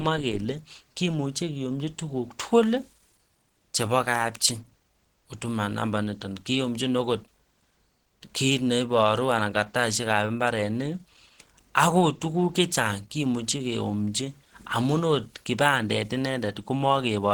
Kole kimuche kiyumchi tuguk tugul chebo kabchi huduma numba niton kiyumchi. Okotkit neibaru anan saishek ab imbarenik akot tuguk chechang cheimuche keyumchi amun okot kibandet inendet komakeibate